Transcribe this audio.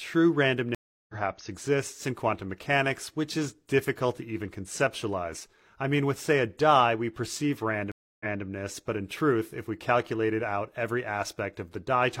True randomness perhaps exists in quantum mechanics, which is difficult to even conceptualize. I mean, with, say, a die, we perceive randomness, but in truth, if we calculated out every aspect of the die